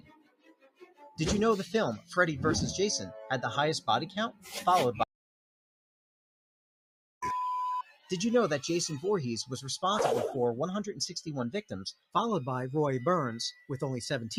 Did you know the film Freddy vs. Jason had the highest body count, followed by bitch. Did you know that Jason Voorhees was responsible for 161 victims, followed by Roy Burns with only 17